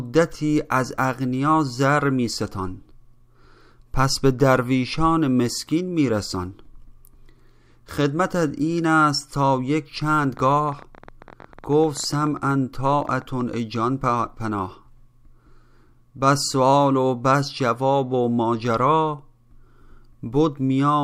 مدتی از اغنیا زر می ستان پس به درویشان مسکین می رسان خدمتت این است تا یک چند گاه گفت سمعا ای جان پناه بس سوال و بس جواب و ماجرا بود میان